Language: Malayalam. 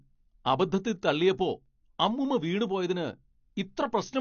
അബദ്ധത്തിൽ തള്ളിയപ്പോ അമ്മൂമ്മ വീണു പോയതിന് ഇത്ര